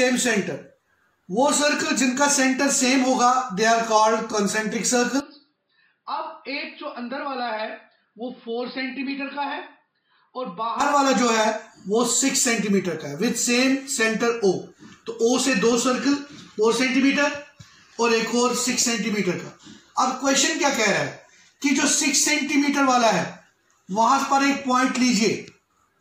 same center वो circle जिनका centre same होगा they are called concentric circles अब एक जो अंदर वाला है वो फोर सेंटीमीटर का है और बाहर वाला जो है वो सिक्स सेंटीमीटर का है विथ सेम सेंटर ओ तो ओ से दो सर्कल फोर सेंटीमीटर और एक और सिक्स सेंटीमीटर का अब क्वेश्चन क्या कह रहा है कि जो सिक्स सेंटीमीटर वाला है वहां पर एक पॉइंट लीजिए